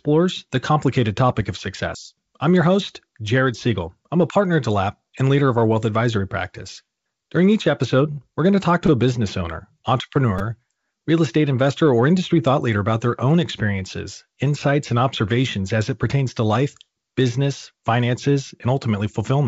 explores the complicated topic of success. I'm your host, Jared Siegel. I'm a partner at DeLap and leader of our wealth advisory practice. During each episode, we're going to talk to a business owner, entrepreneur, real estate investor, or industry thought leader about their own experiences, insights, and observations as it pertains to life, business, finances, and ultimately fulfillment.